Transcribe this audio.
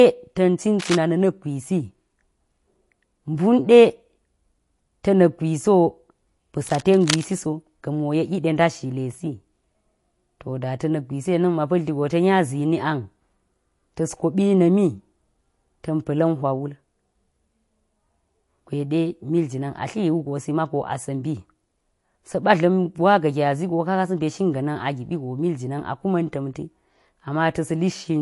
ta̱n cincina na̱ na̱k gwisi, mbun ɗe ta̱ na̱k gwisi wo ba̱sa ten gwisi so, ga̱mi yek yi ɗe ndat zhilesi. To da ta̱ na̱k gwisi ɗe na̱mma pa̱lti go ta̱ nya zini ang ata̱ koɓi na̱ ta̱n pa̱la̱n hwa wul gwe ɗe mil jina̱n a tli wugo si mago asa̱ mbi sa̱ ɓa dla̱m nwa ga̱ gyazi go, kaga sa̱ mbe shin ga̱na̱n a giɓi go mil jina̱n a kuma̱n ta̱mti ama ta̱s shin